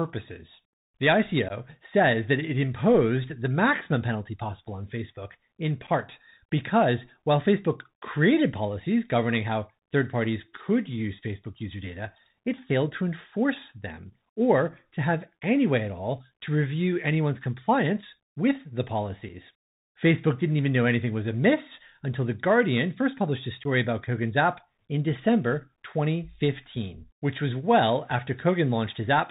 purposes. The ICO says that it imposed the maximum penalty possible on Facebook in part because while Facebook created policies governing how third parties could use Facebook user data, it failed to enforce them, or to have any way at all to review anyone's compliance with the policies. Facebook didn't even know anything was amiss until The Guardian first published a story about Kogan's app in December 2015, which was well after Kogan launched his app